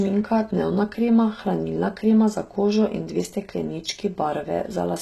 šminka, dnevna krema, hranilna krema za kožo in dve steklenički barve za